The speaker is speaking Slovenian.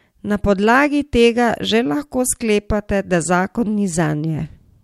Na podlagi tega že lahko sklepate, da zakon ni zanje.